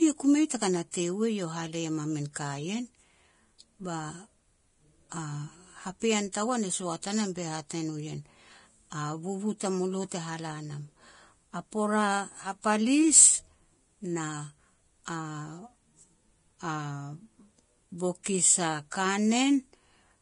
Elia ku mei taka natei u iau e halei em a min ka ien. Ba a hapean tagoan e soat e nam be hat ne no ien, "A bubu tamulo te hala nam". A pora hapalis, na a-a bokis a kanen